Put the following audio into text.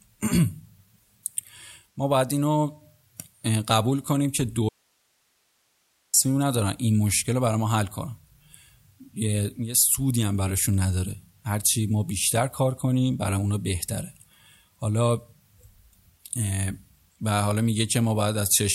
ما باید اینو قبول کنیم که دولت تصمیم ندارن این مشکل رو برای ما حل کنن یه،, یه سودی هم براشون نداره هرچی ما بیشتر کار کنیم برای اونا بهتره حالا و حالا میگه که ما باید از چشم